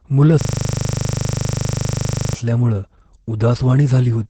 मुलं असल्यामुळं उदासवाणी झाली होती.